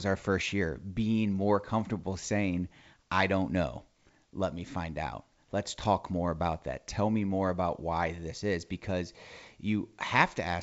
our first year, being more comfortable saying, I don't know. Let me find out. Let's talk more about that. Tell me more about why this is because you have to ask